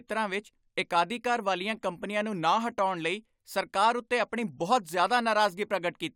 ਖੇਤਰਾਂ ਵਿੱਚ ਏਕਾਧਿਕਾਰ ਵਾਲੀਆਂ ਕੰਪਨੀਆਂ ਨੂੰ ਨਾ ਹਟਾਉਣ ਲਈ ਸਰਕਾਰ ਉੱਤੇ ਆਪਣੀ ਬਹੁਤ ਜ਼ਿਆਦਾ ਨਾਰਾਜ਼ਗੀ ਪ੍ਰਗਟ ਕੀਤੀ।